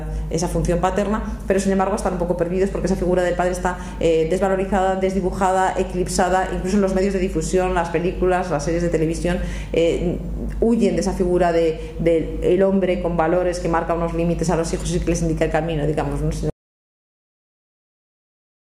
esa función paterna, pero sin embargo están un poco perdidos porque esa figura del padre está eh, desvalorizada, desdibujada, eclipsada, incluso en los medios de difusión, las películas, las series de televisión, eh, huyen de esa figura del de, hombre con valores que marca unos límites a los hijos y que les indica el camino, digamos, ¿no? sino